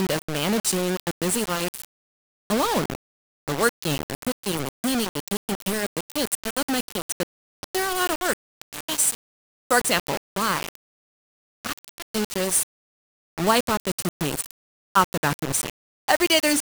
of managing a busy life alone. The working, the cooking, the cleaning, the taking care of the kids. I love my kids, but but they're a lot of work and they're messy. For example, why? Why can't they just wipe off the toothpaste off the bathroom sink. Every day there's